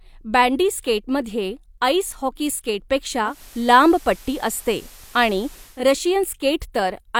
bandy स्केटमध्ये ice hockey स्केटपेक्षा लांब पट्टी असते आणि रशियन स्केट तर